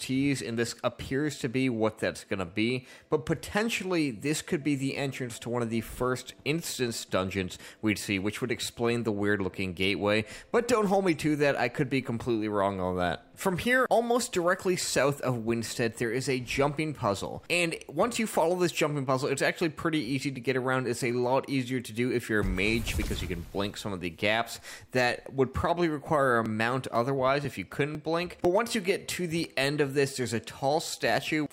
teased, and this appears to be what that's going to be. But potentially, this could be the entrance to one of the first instance dungeons we'd see, which would explain the weird looking gateway. But don't hold me to that. I could be completely wrong on that. From here, almost directly south of Winstead, there is a jumping puzzle. And once you follow this jumping puzzle, it's actually pretty easy to get around. It's a lot easier to do if you're a mage because you can blink some of the gaps that would probably require a mount otherwise if you couldn't blink. But once you get to the end of this, there's a tall statue